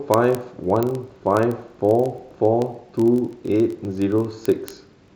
five one five four four two eight zero six